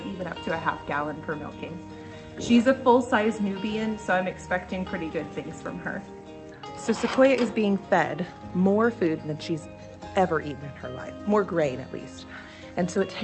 even up to a half gallon per milking. She's a full-size Nubian, so I'm expecting pretty good things from her. So Sequoia is being fed more food than she's ever eaten in her life, more grain at least. And so it